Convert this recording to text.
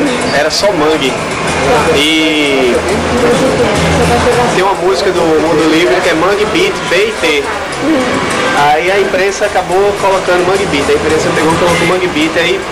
Era só mangue. E tem uma música do Mundo Livre que é Mangue Beat, B e T. Aí a imprensa acabou colocando Mangue Beat, a imprensa pegou e colocou Mangue Beat aí.